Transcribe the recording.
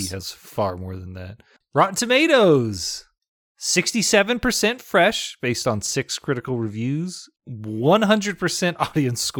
yes. has far more than that. Rotten Tomatoes, 67% fresh based on six critical reviews, 100% audience